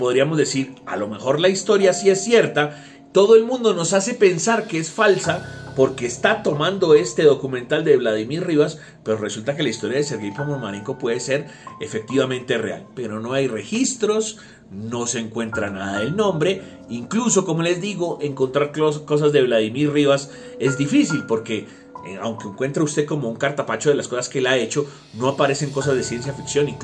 podríamos decir, a lo mejor la historia sí es cierta, todo el mundo nos hace pensar que es falsa, porque está tomando este documental de Vladimir Rivas, pero resulta que la historia de Sergei Pomomarenko puede ser efectivamente real, pero no hay registros, no se encuentra nada del nombre, incluso como les digo, encontrar cosas de Vladimir Rivas es difícil porque eh, aunque encuentre usted como un cartapacho de las cosas que él ha hecho, no aparecen cosas de ciencia ficción, incluso